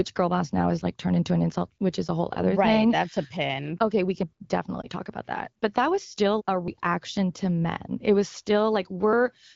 which girl boss now is like turned into an insult, which is a whole other right, thing. Right, that's a pin. Okay, we can definitely talk about that. But that was still a reaction to men. It was still like we're